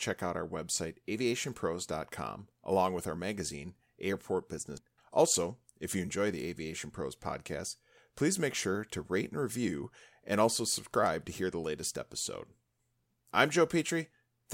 check out our website, aviationpros.com, along with our magazine, Airport Business. Also, if you enjoy the Aviation Pros podcast, please make sure to rate and review and also subscribe to hear the latest episode. I'm Joe Petrie.